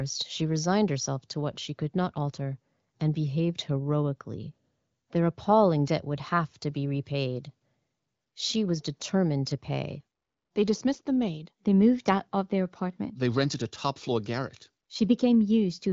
first, she resigned herself to what she could not alter and behaved heroically. Their appalling debt would have to be repaid. She was determined to pay. They dismissed the maid. They moved out of their apartment. They rented a top floor garret. She became used to